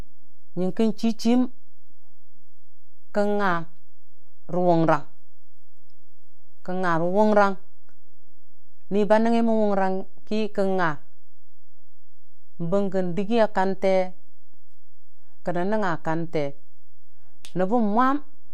nyə kə chi chim kən nga rə kʊrang kən nga rə wʊrang Ni ba nɨnga mən wʊrang ki kən nga bənkə dəgiya kante kən nga kanre nəbbə mwam